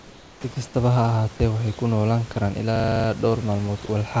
Si kastaba ha ahaatee, waxay ku noolaan karaan ilaa dhowr maalmood walxaha